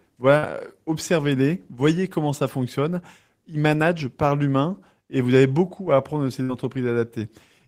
voilà observez-les, voyez comment ça fonctionne. Ils managent par l'humain et vous avez beaucoup à apprendre de ces entreprises adaptées.